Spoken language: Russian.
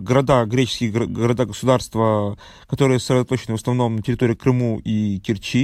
города, греческие города-государства, которые сосредоточены в основном на территории Крыму и Керчи,